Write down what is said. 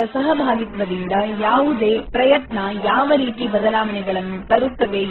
ಸಹಭಾಗಿತ್ವದಿಂದ ಯಾವುದೇ ಪ್ರಯತ್ನ ಯಾವರೀತಿ ಬದಲಾವಣೆಗಳನ್ನು ತರುತ್ತದೆ